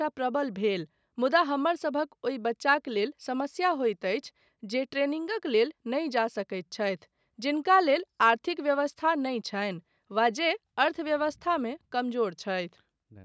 प्रबल भेल मुदा हमरसभक ओहि बच्चाक लेल समस्या होइत अछि जे ट्रेनिंगक लेल नहि जा सकैत छथि जिनका लेल आर्थिक व्यवस्था नहि छनि वा जे अर्थव्यवस्थामे कमजोर छथि।